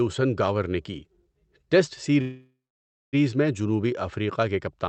Leveson Gower نے کی، test series میں جنوبی افریقہ کے کپتان